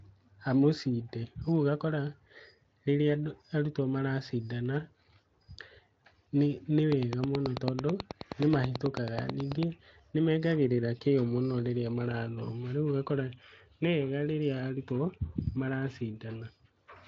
amũcinde. Rĩu ũgakora rĩrĩa arutwo maracindana nĩwega mũno tondũ nĩmahĩtũkaga, nyingĩ nĩmekagĩrĩra kĩo mũno rĩrĩa marathoma rĩu ũgakora nĩwega mũno rĩrĩa arutwo maracindana.